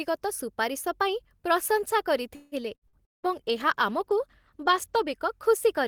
ବ୍ୟକ୍ତିଗତ ସୁପାରିଶ ପାଇଁ ପ୍ରଶଂସା କରିଥିଲେ ଏବଂ ଏହା ଆମକୁ ବାସ୍ତବିକ ଖୁସି